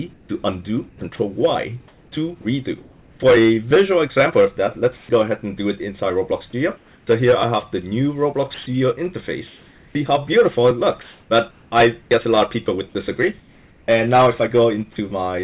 to undo, Control Y to redo. For a visual example of that, let's go ahead and do it inside Roblox Studio. So here I have the new Roblox Studio interface. See how beautiful it looks, but I guess a lot of people would disagree. And now if I go into my